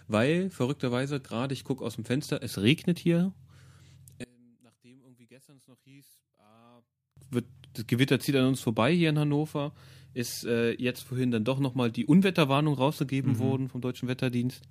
weil verrückterweise gerade ich gucke aus dem Fenster, es regnet hier. Ähm, nachdem irgendwie gestern es noch hieß, ah, wird, das Gewitter zieht an uns vorbei hier in Hannover, ist äh, jetzt vorhin dann doch nochmal die Unwetterwarnung rausgegeben mhm. worden vom Deutschen Wetterdienst.